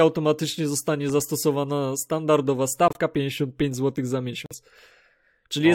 automatycznie zostanie zastosowana standardowa stawka 55 zł za miesiąc. Czyli o.